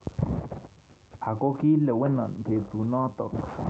Akokileweno petunotok